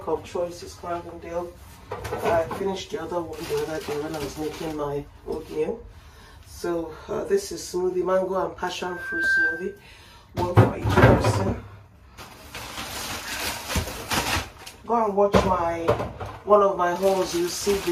of choice is Cravendale I finished the other one the other day when I was making my oatmeal so uh, this is smoothie mango and passion fruit smoothie one for each person go and watch my one of my hauls you see